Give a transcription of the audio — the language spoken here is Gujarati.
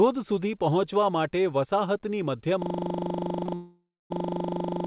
ધોધ સુધી પહોંચવા માટે વસાહતની મધ્યમાં,